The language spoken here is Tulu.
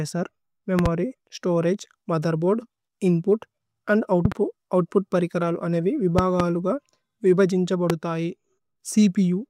Processor, memory, storage, motherboard, input, and output, output പരികരലു। അനേവി, വിബഗാലു ഗ, വിബജിന്ഛ ബോദു തൈ, ച്പു,